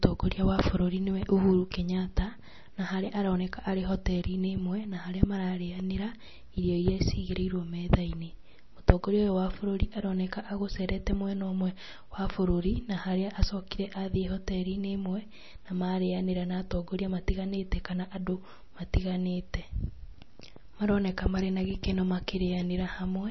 mũtongoria wa bũrũri nĩwe Uhuru Kenyatta, na harĩa aroneka arĩ hoteri-inĩ ĩmwe, na harĩa mararĩanĩra irio iria cigĩrĩirwo metha-inĩ, mũtongoria ũyũ wa bũrũri aroneka agũcerete mwena ũmwe wa bũrũri na harĩa acokire athiĩ hoteri-inĩ ĩmwe, na marĩanĩra na atongoria matiganĩte kana andũ matiganĩte. Maroneka marĩ na gĩkeno makĩrĩanĩra hamwe